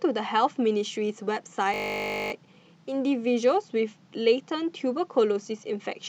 to the Health Ministry's website individuals with latent tuberculosis infection